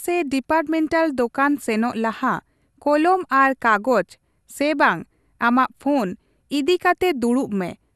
ᱥᱮ ᱰᱤᱯᱟᱨᱴᱢᱮᱱᱴᱟᱞ ᱫᱚᱠᱟᱱ ᱥᱮᱱᱚᱜ ᱞᱟᱦᱟ ᱠᱚᱞᱚᱢ ᱟᱨ ᱠᱟᱜᱚᱡᱽ (ᱥᱮ ᱵᱟᱝ ᱟᱢᱟᱜ ᱯᱷᱚᱱ) ᱤᱫᱤ ᱠᱟᱛᱮ ᱫᱩᱲᱩᱵ ᱢᱮ